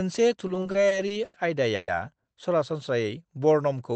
मोनसे थुलुंगायारि आयदाया सरासनस्रायै बर्णमखौ